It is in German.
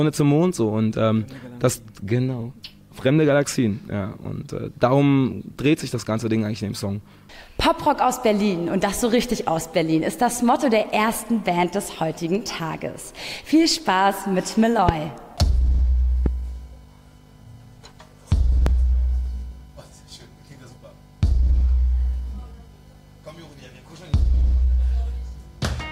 Runde zum Mond. So. Und ähm, genau. das, genau. Fremde Galaxien, ja. Und äh, darum dreht sich das ganze Ding eigentlich in dem Song. Poprock aus Berlin und das so richtig aus Berlin ist das Motto der ersten Band des heutigen Tages. Viel Spaß mit Meloy.